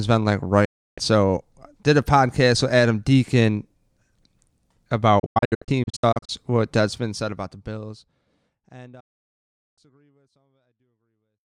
been like right So did a podcast with Adam Deacon about why your team sucks, what Deadspin said about the Bills. And uh, disagree with, some of it I do agree with